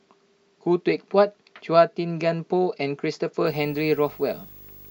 Khoo Teck Puat Chua Thian Poh and Christopher Henry Rothwell